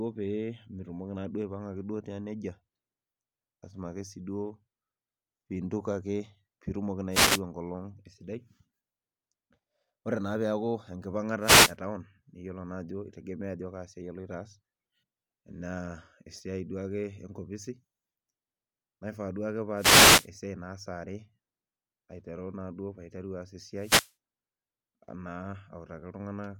peyie amu mitumoki duake aipanga tiang nejia lasima ake piduo pintuko ake pitumoki aiteru enkolong ore enkimpangata e taun kitegemea ajo kaa siai iloito aas na esiai duo ake enkopisi naifaa duoa ake pajing esiai saare paiteru na ajing esiai naabautaki ltunganak